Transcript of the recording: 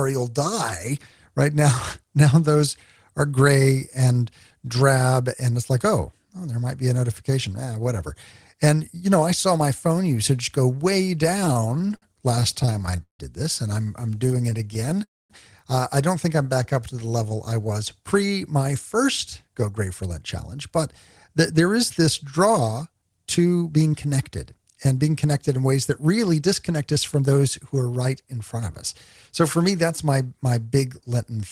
you'll die." Right now, now those are gray and drab, and it's like, oh, oh, there might be a notification, ah, whatever. And you know, I saw my phone usage go way down last time I did this, and I'm I'm doing it again. Uh, I don't think I'm back up to the level I was pre my first Go Gray for Lent challenge, but th- there is this draw to being connected and being connected in ways that really disconnect us from those who are right in front of us. So for me, that's my my big Lenten